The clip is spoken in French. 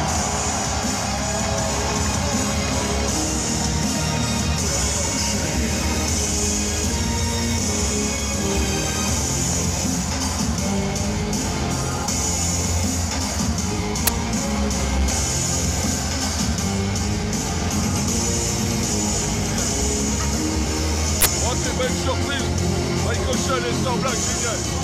nouvelle surprise. Michael est et blague Black